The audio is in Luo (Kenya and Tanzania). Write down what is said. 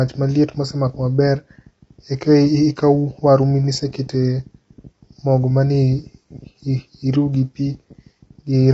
mach maliet mosemako maber eki kawo waru misekete mogo mane ii iru gi pii gi